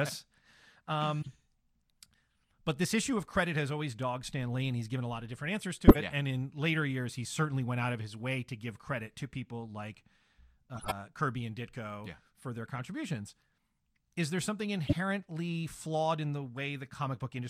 Chris. Um, but this issue of credit has always dogged Stan Lee, and he's given a lot of different answers to it. Yeah. And in later years, he certainly went out of his way to give credit to people like uh, Kirby and Ditko yeah. for their contributions is there something inherently flawed in the way the comic book industry